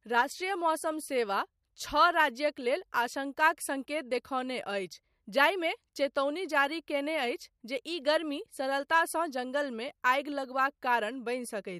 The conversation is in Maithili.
राष्ट्रीय मौसम सेवा छः राज्यक लेल आशंकाक सङ्केत देखौने अछि जाहिमे चेतौनी जारी कयने अछि जे ई गर्मी सरलतासँ जङ्गलमे आगि लगबाक कारण बनि सकैत